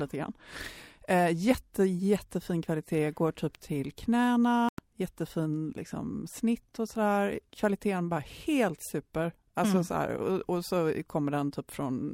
lite grann. Eh, jätte, jättefin kvalitet, går typ till knäna, jättefin liksom, snitt och sådär. Kvaliteten bara helt super. Alltså, mm. så här, och, och, så kommer den typ från